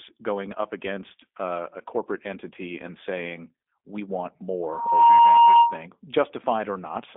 going up against uh, a corporate entity and saying, we want more or we want this thing, justified or not.